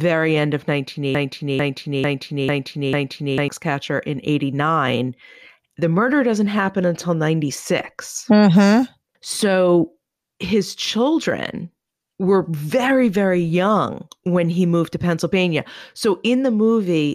very end of 1988 Foxcatcher in 89. The murder doesn't happen until 96. Mm-hmm. So his children were very, very young when he moved to Pennsylvania. So in the movie,